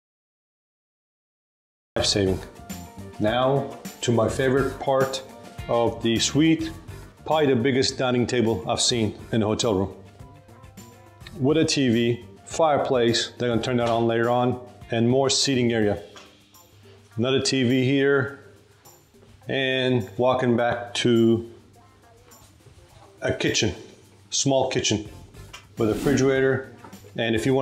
life-saving. Now to my favorite part of the suite, probably the biggest dining table I've seen in a hotel room. With a TV, fireplace, they're gonna turn that on later on, and more seating area. Another TV here, and walking back to a kitchen small kitchen with a refrigerator. And if you